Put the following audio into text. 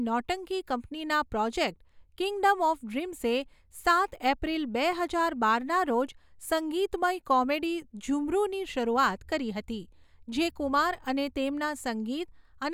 નૌટંકી કંપનીના project Kingdom of ડ્રીમ્સે સાત એપ્રિલ, બે હજાર બારના રોજ સંગીતમય કોમેડી ઝુમરૂની શરૂઆત કરી હતી જે કુમાર અને તેમના સંગીત